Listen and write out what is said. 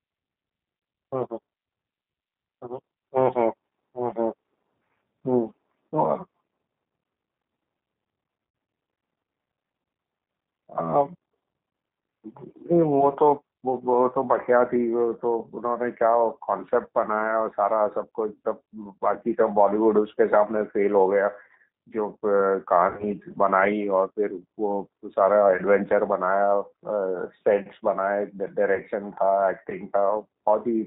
हाँ हम्म हम्म हम्म हम्म। तो आ, नहीं वो तो वो, वो तो बढ़िया थी वो तो उन्होंने क्या कॉन्सेप्ट बनाया और सारा सब कुछ सब बाकी सब बॉलीवुड उसके सामने फेल हो गया जो अ, कहानी बनाई और फिर वो सारा एडवेंचर बनाया सेट्स बनाए डायरेक्शन था एक्टिंग था बहुत ही